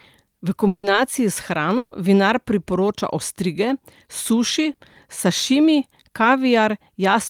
V kombinaciji s hrano vinar priporoča ostrige, suši, sašimi, kaviar,